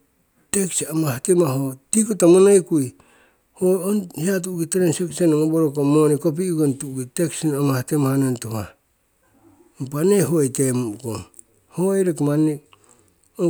tax hiya amahtimah, tiko monoikui ho hiya amahtimah transaction noworokong moni kopi'kong tu'ki ho amahtkmah tuhah impa ne hoi temu'kong. Hoi roki manni